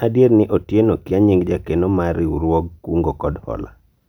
adier ni Otieno kia nying jakeno mar riwruog kungo kod hola